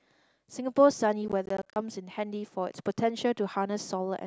Singapore's sunny weather comes in handy for its potential to harness solar